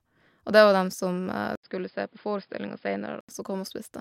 Og det var dem som skulle se på forestillinga seinere, da, som kom og spiste.